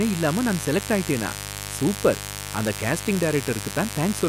இல்லாம நான் செலக்ட் ஆயிட்டேனா, சூப்பர், அந்த கேஸ்டிங் டைரக்டருக்கு தான் தேங்கஸ்